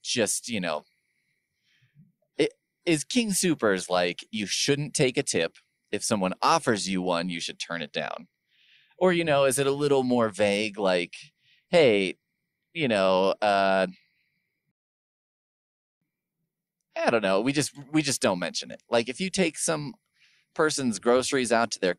just, you know, it, is King Supers like, you shouldn't take a tip? If someone offers you one, you should turn it down. Or, you know, is it a little more vague, like, hey, you know, uh, I don't know. We just we just don't mention it. Like if you take some person's groceries out to their